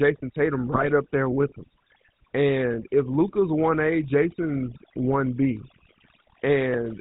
Jayson Tatum right up there with him. And if Luka's one A, Jayson's one B. And